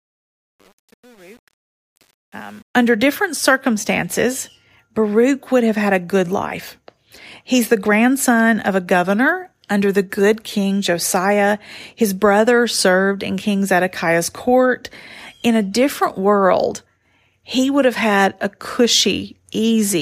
dictates this to Baruch. Um, under different circumstances, Baruch would have had a good life. He's the grandson of a governor under the good King Josiah. His brother served in King Zedekiah's court. In a different world, he would have had a cushy, easy,